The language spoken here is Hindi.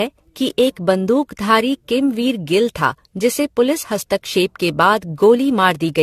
है कि एक बंदूकधारी किमवीर गिल था, जिसे पुलिस हस्तक्षेप के बाद गोली मार दी